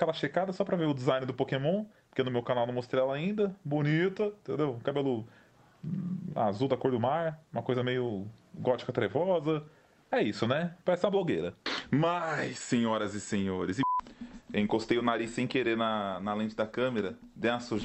aquela checada só pra ver o design do Pokémon, porque no meu canal não mostrei ela ainda. Bonita, entendeu? Cabelo hum, azul da cor do mar, uma coisa meio gótica trevosa. É isso, né? Parece uma blogueira. Mas, senhoras e senhores, encostei o nariz sem querer na, na lente da câmera, dei uma